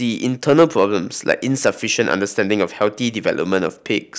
the internal problems like insufficient understanding of healthy development of pigs